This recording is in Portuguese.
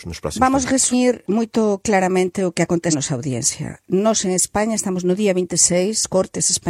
nos próximos Vamos tempos? resumir muito claramente o que acontece nossa audiência. Nós, em Espanha, estamos no dia 26, Cortes